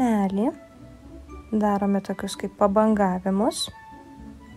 darome tokius kaip pabangavimus,